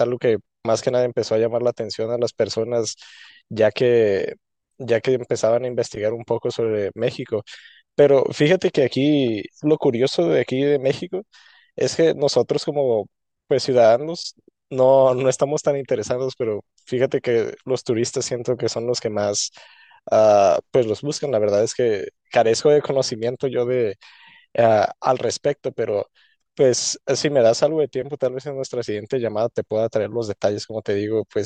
algo que más que nada empezó a llamar la atención a las personas ya que ya que empezaban a investigar un poco sobre México. Pero fíjate que aquí lo curioso de aquí de México es que nosotros como pues ciudadanos no no estamos tan interesados, pero fíjate que los turistas siento que son los que más ah, pues los buscan. La verdad es que carezco de conocimiento yo de ah, al respecto, pero pues si me das algo de tiempo, tal vez en nuestra siguiente llamada te pueda traer los detalles, como te digo, pues